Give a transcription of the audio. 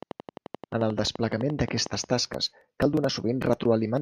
En el desplegament d’aquestes tasques cal donar sovint retroalimentació